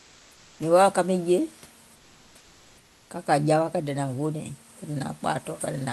mìŋ woȧ ka miŋ jè, ka kȧ jawa ka dènȧŋ hoònɛ̀ŋ, ka dènȧŋ kpȧȧ tɔɔ ka dènȧŋ